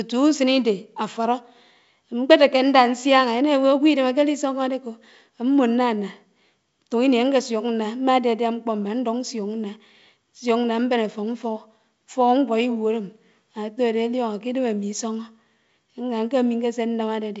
tútú úsén idé áfúró, mkpé dékéndá ñsiáñá éná éwó ágwó idé ákéli isónó ádékó?, ámmó ñnáná, éfók ini áñké siúk ñná, mmá diádiá mkpó mmá ŉdúk ŉsiúk ñná, ñsiúk ñná mbén áffóǹ mfúhó, mfúhó ñgwó iwúódm átódé élióñó k'idém ámi isóñó ké ámi ñkésé ñnán ádédé,